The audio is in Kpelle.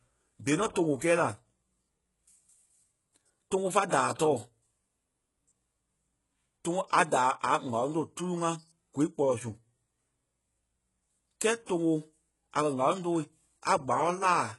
Gaa a